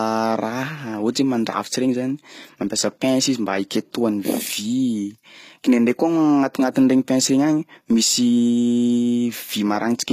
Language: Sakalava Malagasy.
raha ohatsy hoe mandrafitsy regny zany mampiasa pince izy mba iketohany vy, kindraidray koa agnatignatin'regny pince regny agny misy vy marangitry